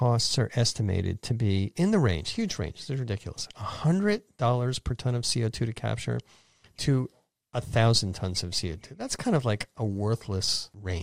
costs are estimated to be in the range, huge range, this is ridiculous, $100 per ton of CO2 to capture to a thousand tons of CO2. That's kind of like a worthless range.